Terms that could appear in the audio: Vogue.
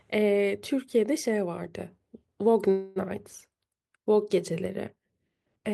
eee, Türkiye'de şey vardı. Vogue Nights, Vogue geceleri.